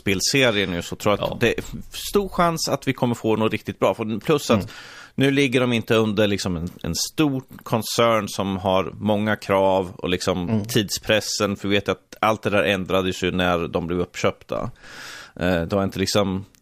så tror jag att ja. det är stor chans att vi kommer få något riktigt bra. Plus att mm. Nu ligger de inte under liksom en, en stor koncern som har många krav och liksom mm. tidspressen. För vi vet att allt det där ändrades ju när de blev uppköpta. Eh, det var inte liksom